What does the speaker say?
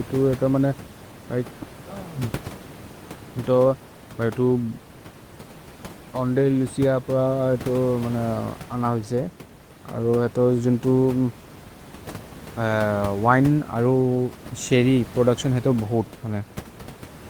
एतु एक मने रिघ्त्, एतो, एतो, अन्देर् लुचिअ प्र एतो, मने अनविसे, अरुम्, हत जुन्तो विने अरुम्, शेर्र्य् प्रोदुच्तिओन् हत भोत्, मने,